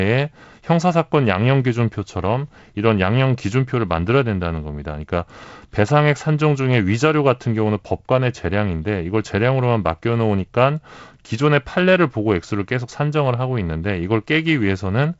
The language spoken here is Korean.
내에 형사사건 양형 기준표처럼 이런 양형 기준표를 만들어야 된다는 겁니다. 그러니까 배상액 산정 중에 위자료 같은 경우는 법관의 재량인데 이걸 재량으로만 맡겨놓으니까 기존의 판례를 보고 액수를 계속 산정을 하고 있는데 이걸 깨기 위해서는